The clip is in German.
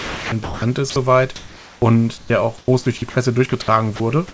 eigentlich allen bekannt ist soweit und der auch groß durch die Presse durchgetragen wurde.